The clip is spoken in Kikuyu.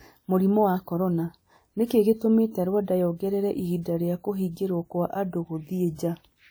Mũrimũ wa Corona: Nĩ kĩĩ gĩtũmĩte Rwanda yongerere ihinda rĩa kũhingĩrũo kwa andũ gũthiĩ nja?